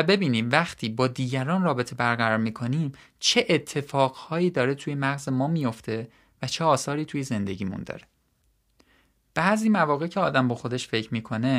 ببینیم وقتی با دیگران رابطه برقرار میکنیم چه اتفاقهایی داره توی مغز ما میفته و چه آثاری توی زندگیمون داره بعضی مواقع که آدم با خودش فکر میکنه